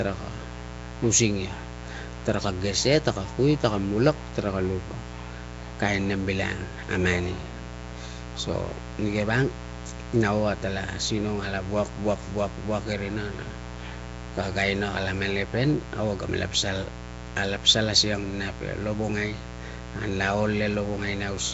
taraka using ia, taraka gese, taka kui, taka mulak, taraka luk kain nem bilangang a mani. So nike vang nau ate la sinong ala wuak, wuak, wuak, wak e rina na kag aina kala malapen au ala pasal asiang nap e lovongai, anla ol e lovongai nei hausik